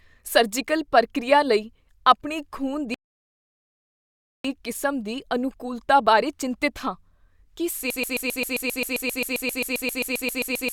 Surgical ਪ੍ਰਕਿਰਿਆ ਲਈ ਆਪਣੀ ਖ਼ੂਨ ਦੀ ਕਿਸਮ ਦੀ ਅਨੁਕੂਲਤਾ ਬਾਰੇ ਚਿੰਤਤ ਹਾਂ। ਕੀ ਸਿਹਤ